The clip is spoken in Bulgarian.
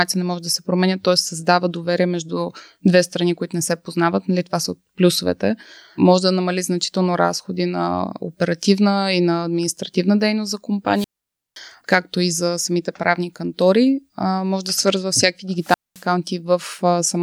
не може да се променя, т.е. създава доверие между две страни, които не се познават. Нали? Това са от плюсовете. Може да намали значително разходи на оперативна и на административна дейност за компаниите, както и за самите правни кантори. А, може да свързва всякакви дигитални акаунти в а, самата